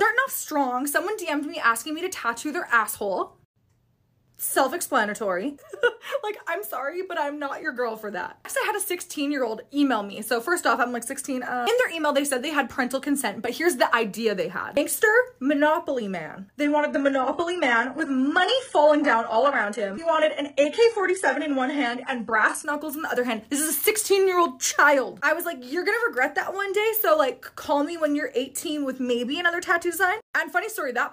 Starting off strong, someone DM'd me asking me to tattoo their asshole. Self-explanatory. like, I'm sorry, but I'm not your girl for that. Next, I had a 16 year old email me. So first off, I'm like 16. Uh, in their email, they said they had parental consent, but here's the idea they had. Gangster Monopoly Man. They wanted the Monopoly Man with money falling down all around him. He wanted an AK-47 in one hand and brass knuckles in the other hand. This is a 16 year old child. I was like, you're gonna regret that one day. So like, call me when you're 18 with maybe another tattoo design. And funny story, that